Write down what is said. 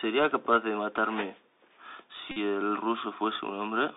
serías capaz de matarme si el ruso fuese un hombre?